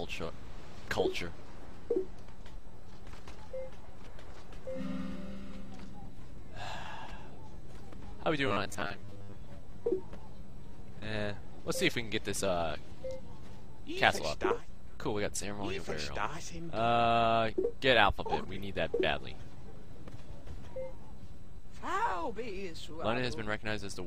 culture. Culture. How are we doing on time? Eh, let's see if we can get this uh castle up. Cool, we got ceremonial burial. Uh, get alphabet. We need that badly. London has been recognized as the